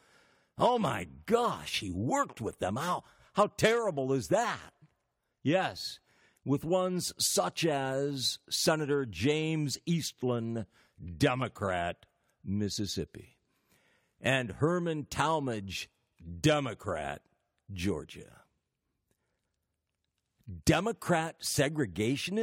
Oh my gosh, he worked with them. How how terrible is that? Yes with ones such as Senator James Eastland, Democrat, Mississippi, and Herman Talmadge, Democrat, Georgia. Democrat segregationists?